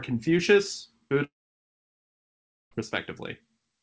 Confucius, Buddha, respectively.